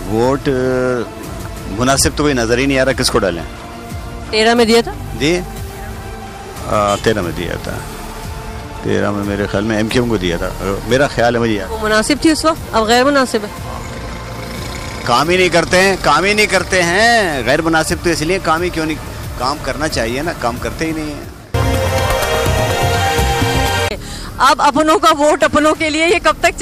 vote मुनासिब तो कोई नज़र ही नहीं आ रहा किसको डालें तेरह में दिया था जी तेरह में दिया था तेरह में मेरे ख्याल में एम को दिया था मेरा ख्याल है मुझे वो मुनासिब थी उस वक्त अब गैर मुनासिब है काम ही नहीं करते हैं काम ही नहीं करते हैं गैर मुनासिब तो इसलिए काम ही क्यों नहीं काम करना चाहिए ना काम करते ही नहीं है अब अपनों का वोट अपनों के लिए ये कब तक